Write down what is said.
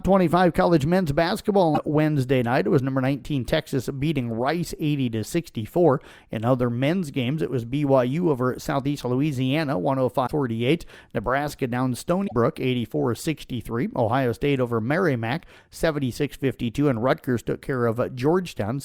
25 college men's basketball Wednesday night. It was number 19 Texas beating Rice 80 to 64. In other men's games, it was BYU over Southeast Louisiana 105 48. Nebraska down Stony Brook 84 63. Ohio State over Merrimack 76 52. And Rutgers took care of Georgetown